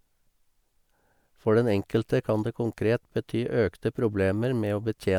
For den enkelte kan det konkret bety økte problemer med å betjene